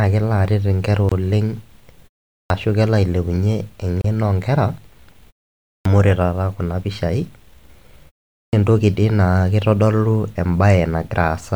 kelo aret nkera oleng' arashu kelo ailepunyie eng'eno oonkera amu ore taata kuna pishai entoki dii naa kitodulo embaye nagira aasa